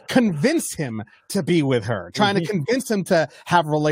convince him to be with her, trying mm-hmm. to convince him to have relations